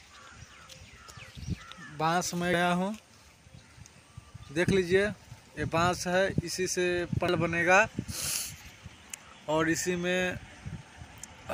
बांस में गिराया हूँ देख लीजिए ये बांस है इसी से पंडाल बनेगा और इसी में